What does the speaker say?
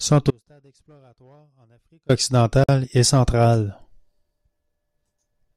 sont occidentale et centrale.